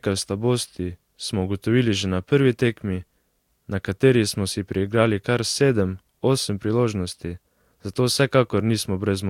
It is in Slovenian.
nekaj slabosti, smo ugotovili že na prvi tekmi, na kateri smo si priigrali kar sedem, osem priložnosti, zato vsekakor nismo brez